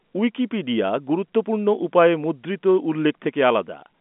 Wikipedia গুরুত্বপূর্ণ উপায়ে মুদ্রিত উল্লেখ থেকে আলাদা।